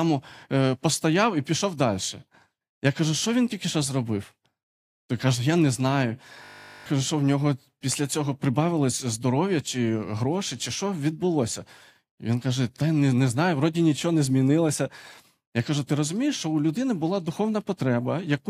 там е, постояв і пішов далі. Я кажу, що він тільки що зробив? Той каже, я не знаю. кажу, що в нього після цього прибавилось здоров'я чи гроші, чи що відбулося. Він каже: Та не, не знаю, вроді нічого не змінилося. Я кажу: ти розумієш, що у людини була духовна потреба, яку